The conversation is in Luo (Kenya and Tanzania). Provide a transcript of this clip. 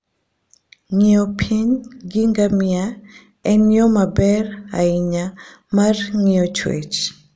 Ng'iyo piny gi ngamia en yo maber ahinya mar ng'iyo chwech.